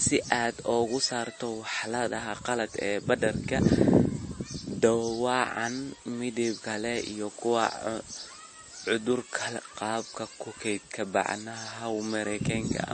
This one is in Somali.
si aad uga saarto walxaha qalaad, badarka dhaawacan, midabka leh iyo kuwa cudurka qaba, ku kaydi bacaha hawo-mareenka ah